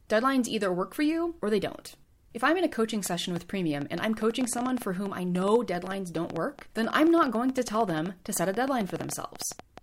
Deadlines either work for you or they don't. If I'm in a coaching session with Premium and I'm coaching someone for whom I know deadlines don't work, then I'm not going to tell them to set a deadline for themselves.